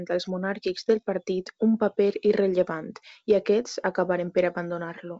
als monàrquics del partit un paper irrellevant i aquests acabaren per abandonar-lo.